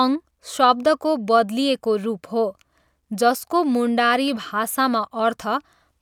शब्दको बदलिएको रूप हो जसको मुन्डारी भाषामा अर्थ